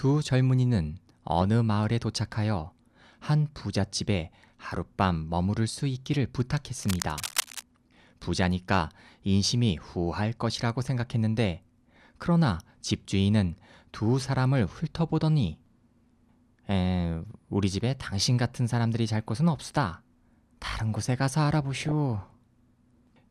두 젊은이는 어느 마을에 도착하여 한 부잣집에 하룻밤 머무를 수 있기를 부탁했습니다. 부자니까 인심이 후할 것이라고 생각했는데 그러나 집주인은 두 사람을 훑어보더니 에, 우리 집에 당신 같은 사람들이 잘 곳은 없으다. 다른 곳에 가서 알아보시오.